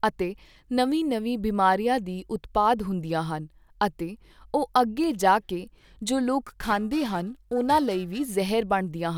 ਅਤੇ ਨਵੀਂ ਨਵੀਂ ਬਿਮਾਰੀਆਂ ਵੀ ਉਤਪਾਦ ਹੁੰਦੀਆਂ ਹਨ ਅਤੇ ਉਹ ਅੱਗੇ ਜਾ ਕੇ ਜੋ ਲੋਕ ਖਾਂਦੇ ਹਨ ਉਨ੍ਹਾਂ ਲਈ ਵੀ ਜ਼ਹਿਰ ਬਣਦੀਆਂ